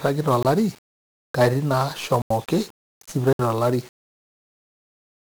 tolari, katitin naashomoki sipitali tolari